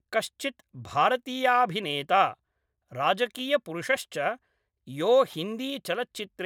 कश्चित् भारतीयाभिनेता राजकीयपुरुषश्च यो हिन्दीचलच्चित्रेषु